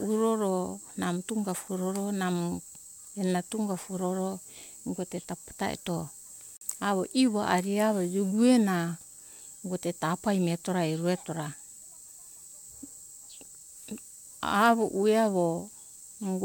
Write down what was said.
uroro namo tunga furoro namo ena tunga furoro eto avo ivo ari avo jigue na ungo te tafa mireto ra evu eto ra avo ue avo ungo